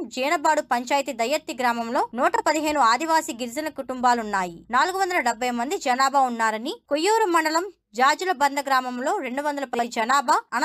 జీనబాడు పంచాయతీ దయ్యత్తి గ్రామంలో నూట పదిహేను ఆదివాసీ గిరిజన కుటుంబాలున్నాయి నాలుగు వందల డెబ్బై మంది జనాభా ఉన్నారని కొయ్యూరు మండలం జాజుల బంద గ్రామంలో రెండు వందల పది జనాభా